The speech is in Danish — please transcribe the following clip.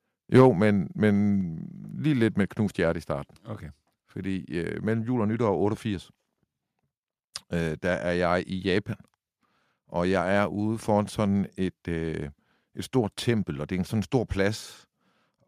Jo, men, men lige lidt med knust hjerte i starten. Okay. Fordi øh, mellem jul og nytår 88, øh, der er jeg i Japan. Og jeg er ude foran sådan et, øh, et stort tempel, og det er en sådan stor plads.